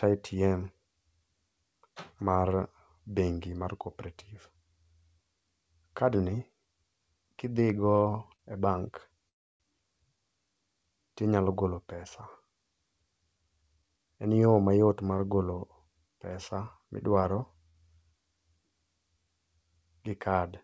atm mar bengi mar cooperative. Kad ni kidhigo e bank, tinyalo golo pesa. En yo mayot mar golo pesa midwaro gi kad.